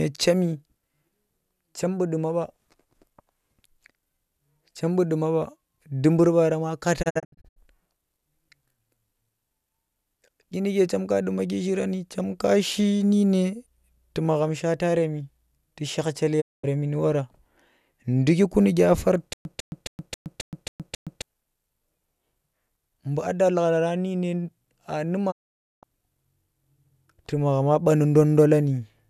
buuke chemi chem buu duma ba dubur baarema kaata ran dyinuke chem ka dumaki shirani chem ka shi nudyine ku magham shaataremi ku shakh chele baarem nu wara ndukuki nuke afar mbuu a dakhlara nu dyjne a numa tu maghama ba nu dandolani.